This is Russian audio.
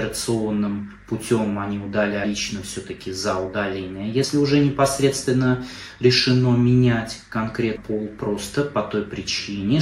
операционным путем они удаляются. лично все-таки за удаление. Если уже непосредственно решено менять конкретно пол просто по той причине,